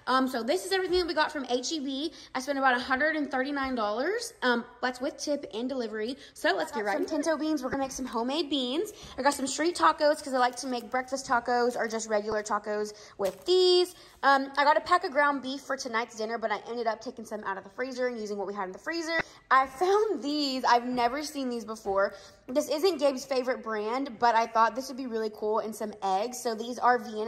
Um, so this is everything that we got from HEB. I spent about $139. Um, that's with tip and delivery. So let's get right some pinto beans. We're gonna make some homemade beans. I got some street tacos because I like to make breakfast tacos or just regular tacos with these. Um, I got a pack of ground beef for tonight's dinner dinner, but I ended up taking some out of the freezer and using what we had in the freezer. I found these. I've never seen these before. This isn't Gabe's favorite brand, but I thought this would be really cool and some eggs. So these are Vienna